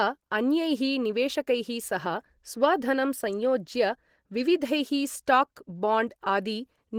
अन्यैः निवेशकैः सह स्वधनं संयोज्य, विविधैः स्टॉक्, बाण्ड् आदि